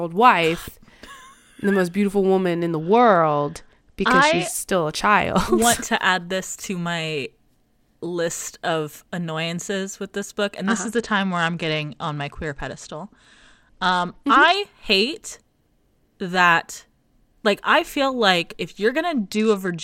wife, the most beautiful woman in the world because I she's still a child. want to add this to my list of annoyances with this book, and this uh-huh. is the time where I'm getting on my queer pedestal. Um, mm-hmm. I hate that. Like, I feel like if you're gonna do a